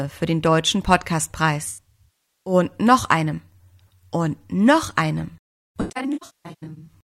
für den Deutschen Podcastpreis. Und noch einem. Und noch einem. Und dann noch einem.